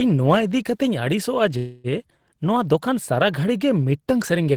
ᱤᱧ ᱱᱚᱣᱟ ᱤᱫᱤ ᱠᱟᱛᱮᱧ ᱟᱹᱲᱤᱥᱚᱜᱼᱟ ᱡᱮ ᱱᱚᱣᱟ ᱫᱚᱠᱟᱱ ᱥᱟᱨᱟᱼᱜᱷᱟᱹᱲᱤ ᱜᱮ ᱢᱤᱫᱛᱟᱝ ᱥᱮᱨᱮᱧ